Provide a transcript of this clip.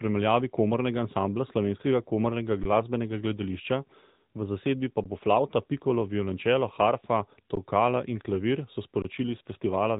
spremljavi komornega ansambla Slovenskega komornega glasbenega gledališča, v zasedbi pa bo flavta, pikolo, violončelo, harfa, tolkala in klavir, so sporočili s Festivala